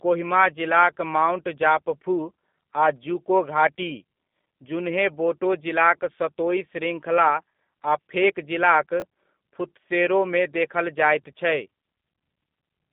कोहिमा जिलाक माउंट जापफु आ ज़ुको घाटी, ज़ुन्हेबोटो जिलाक सतोइ श्रृङ्खला आ फेक जिलाक प्फुत्सेरोमे देखल जाइत छै।